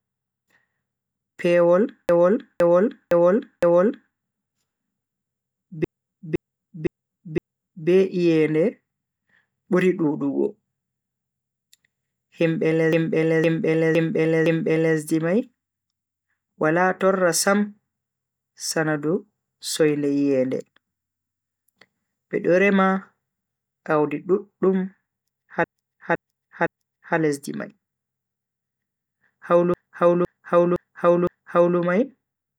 pewol be iyende buri dudugo. himbe lesdi mai wala torra Sam sanadu soinde iyende. bedo rema Audi duddum ha lesdi mai. hawlu mai